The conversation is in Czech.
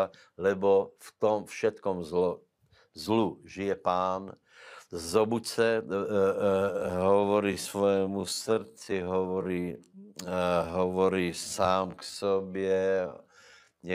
lebo v tom všetkom zlo, zlu žije pán. Zobuď se, eh, eh, eh, hovorí svojemu srdci, hovorí, hovorí sám k sobě,